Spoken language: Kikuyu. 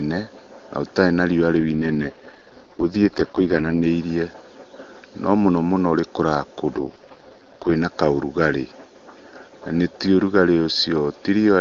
nene na gũtarĩ na riũa rĩu inene gũthiĩte kũigananĩirie. No mũno mũno rĩkũraga kũndũ kwĩna ka ũrugarĩ na ti ũrugarĩ ũcio, ti riũa